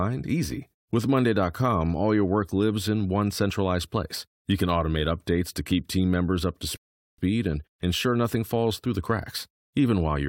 mind easy. With Monday.com, all your work lives in one centralized place. You can automate updates to keep team members up to speed and ensure nothing falls through the cracks, even while you're